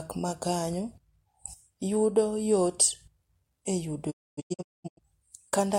makanyo yudo yot e yudo chiemo ka